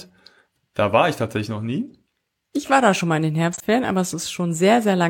Da war ich tatsächlich noch nie. Ich war da schon mal in den Herbstferien, aber es ist schon sehr, sehr lange